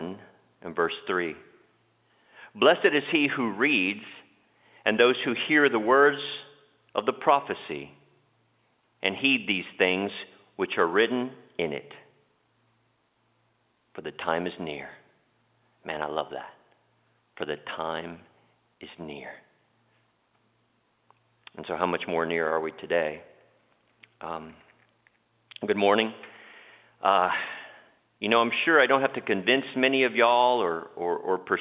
and verse 3. Blessed is he who reads and those who hear the words of the prophecy and heed these things which are written in it. For the time is near. Man, I love that. For the time is near. And so, how much more near are we today? Um, good morning. Uh, you know, I'm sure I don't have to convince many of y'all or, or, or